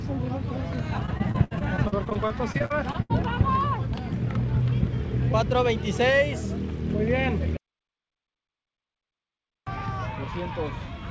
Vamos a ver con cuánto cierra. 4.26. Muy bien. 200.